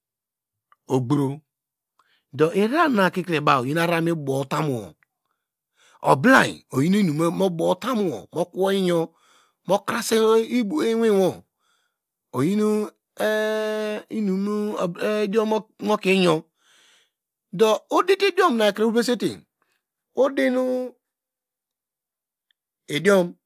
ogboro, do irararana ikikre baw iyinu inum mibow utany wo, oblayi oyi inum nu mu bo utany wo mokoyo iyo mukrase iwinwu oyinu idiom mukie iyor do odite idiom nukre ovresate idiom